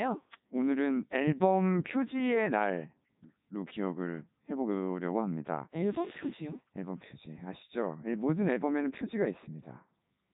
오늘은 앨범 표지의 날로 기억을 해보려고 합니다. 앨범 표지요? 앨범 표지 아시죠? 모든 앨범에는 표지가 있습니다.